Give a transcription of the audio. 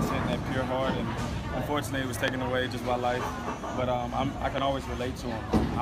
innocent, that pure heart, and unfortunately, it was taken away just by life. But um, i can always relate to them.